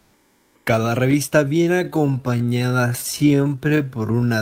Cada revista viene acompañada siempre por una